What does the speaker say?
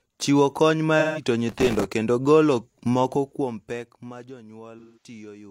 Chiwo kony mar rito nyithindo kendo golo moko kuom pek ma jonyuol tiyo